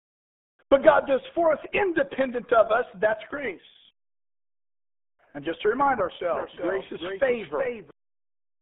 but God does for us independent of us, that's grace. And just to remind ourselves, grace is favor.